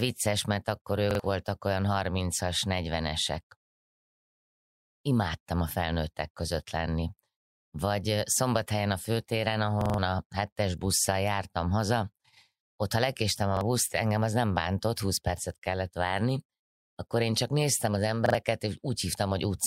vicces, mert akkor ők voltak olyan 30-as, 40-esek. Imádtam a felnőttek között lenni. Vagy szombathelyen a főtéren, ahonnan a hettes busszal jártam haza, ott ha lekéstem a buszt, engem az nem bántott, 20 percet kellett várni, akkor én csak néztem az embereket, és úgy hívtam, hogy